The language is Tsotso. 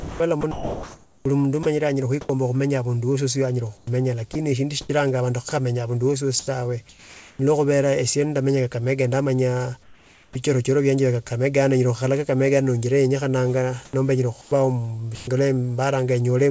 msibala mno mbulu mndimanyala khuikomba khumenya abundu asi anyala khumenya lakini chichila bandu khukhamenya abuindu asi tawe. No khubera eshie ndamenya kakamega ndamanya vichorochoro vya kakamega anoro khukhala kakamega ano injela yenye ikhanananga nomba inyala khuba mm shingolee imbaranga inyole